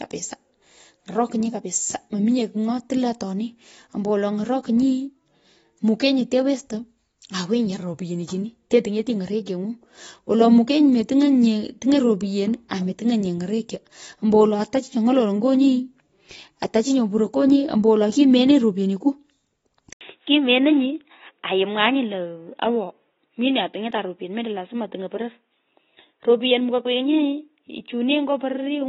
kabisa. ny’orokinyi kabisa. mominye kigh nyo tulie atoni. ombowolo ny’orokinyi. mukenyi tewesto. awenyi. awenyi yar ropyenichini te tiny’etinyi ng’orekyeng’u. wolo mukenyi metuny’enyinye. tinginye ropyen ame tiny’enyi ny’orekyo. ambowolo. ata chii nyo ny’ololoi nyo nyi. ata chi nyo mboroi nyo nyi. ambowolo kimenenyi ropyeniku. Kimenenyi aimwaanyile lo minee aa tung’etan ropyen mendo lasma tuny’en poror. Ropyen mukoi kwiinyi ichunienyi nyo pororyeng’u.